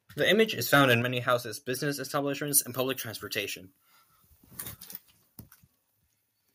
The image is found in many houses, business establishments, and public transportation.